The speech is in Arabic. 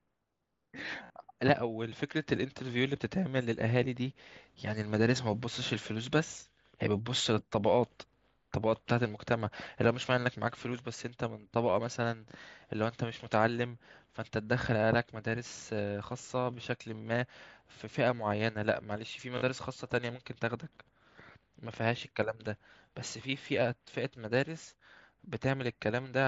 لا والفكرة الانترفيو اللي بتتعمل للأهالي دي يعني المدارس ما بتبصش الفلوس بس هي بتبص للطبقات الطبقات بتاعة المجتمع اللي هو مش معنى انك معاك فلوس بس انت من طبقة مثلا اللي هو انت مش متعلم فانت تدخل عيالك مدارس آه، خاصة بشكل ما في فئة معينة لا معلش في مدارس خاصة تانية ممكن تاخدك ما فيهاش الكلام ده بس في فئة فئة مدارس بتعمل الكلام ده